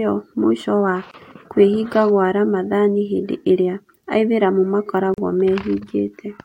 nĩo mũico wa kwĩhinga gwa ramathani hĩndĩ ĩrĩa aithĩramu makoragwo mehingĩte.